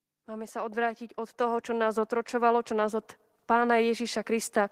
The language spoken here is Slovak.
Máme sa odvrátiť od toho, čo nás otročovalo, čo nás od pána Ježiša Krista